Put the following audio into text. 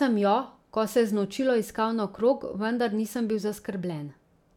sem jo, ko se je znočilo, iskal naokrog, vendar nisem bil zaskrbljen.